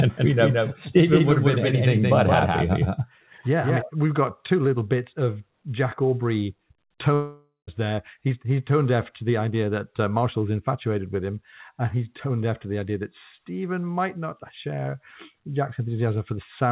and we know Stephen would have been anything but happy, huh? Yeah. I mean, we've got two little bits of Jack Aubrey tone there. He's he's tone deaf to the idea that uh, Marshall's infatuated with him, and he's tone deaf to the idea that Stephen might not share Jack's enthusiasm for the sound